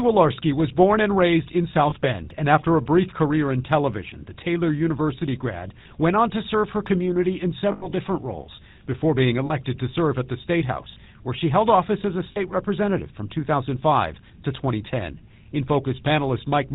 Walorski was born and raised in South Bend, and after a brief career in television, the Taylor University grad went on to serve her community in several different roles before being elected to serve at the State House, where she held office as a state representative from 2005 to 2010. In Focus panelist Mike